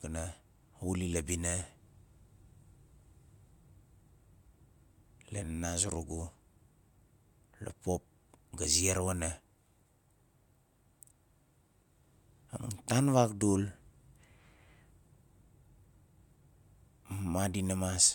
ga na wuli la bina la nana zurugu la pop ga ziar wana amun tan vagdul madina mas